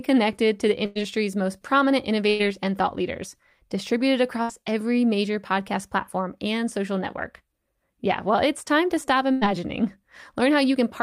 connected to the industry's most prominent innovators and thought leaders, distributed across every major podcast platform and social network. Yeah, well, it's time to stop imagining. Learn how you can